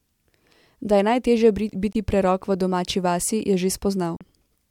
Da je najtežje biti prerok v domači vasi, je že spoznal.